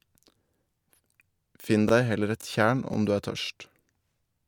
Finn deg heller et tjern om du er tørst.